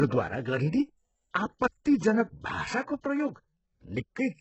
गरिने आपत्तिजनक भाषाको प्रयोग निकै